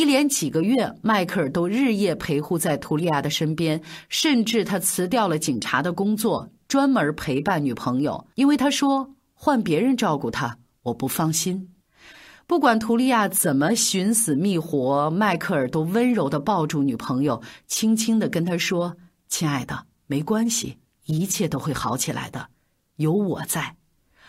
连几个月，迈克尔都日夜陪护在图利亚的身边，甚至他辞掉了警察的工作，专门陪伴女朋友，因为他说换别人照顾他，我不放心。不管图利亚怎么寻死觅活，迈克尔都温柔的抱住女朋友，轻轻的跟她说：“亲爱的，没关系，一切都会好起来的，有我在。